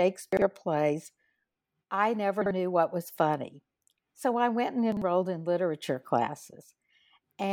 Shakespeare plays, I never knew what was funny. So I went and enrolled in literature classes.